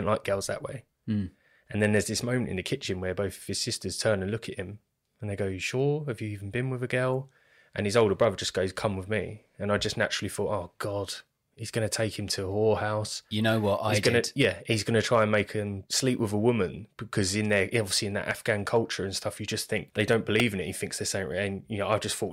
like girls that way." Mm. And then there's this moment in the kitchen where both of his sisters turn and look at him, and they go, you sure? Have you even been with a girl? And his older brother just goes, come with me. And I just naturally thought, oh God, he's going to take him to a whorehouse. You know what? I he's did. Gonna, yeah, he's going to try and make him sleep with a woman because in there, obviously in that Afghan culture and stuff, you just think they don't believe in it. He thinks this ain't saying, And, you know, I just thought